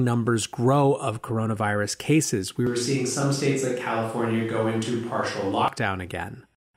numbers grow of coronavirus cases. We were seeing some states like California go into partial lockdown again.